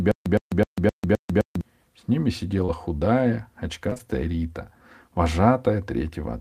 с ними сидела худая, очкастая Рита, вожатая третьего